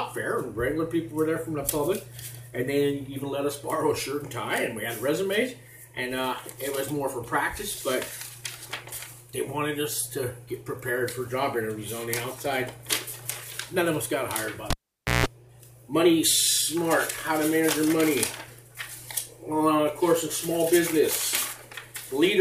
fair, and regular people were there from the public, and they even let us borrow a shirt and tie, and we had resumes, and uh, it was more for practice, but they wanted us to get prepared for job interviews on the outside. None of us got hired, by Money smart, how to manage your money. Uh, of course, in small business,